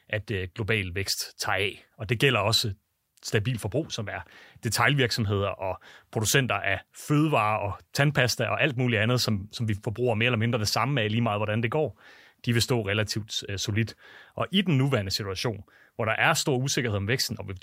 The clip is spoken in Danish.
at øh, global vækst tager af. Og det gælder også stabil forbrug, som er detaljvirksomheder og producenter af fødevarer og tandpasta og alt muligt andet, som, som vi forbruger mere eller mindre det samme af, lige meget hvordan det går, de vil stå relativt øh, solidt. Og i den nuværende situation, hvor der er stor usikkerhed om væksten, og vi